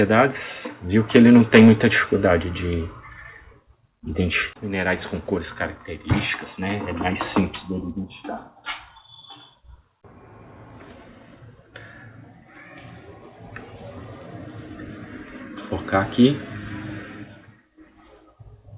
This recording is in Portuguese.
propriedades, viu que ele não tem muita dificuldade de identificar minerais com cores características, né? É mais simples dele identificar. Focar aqui.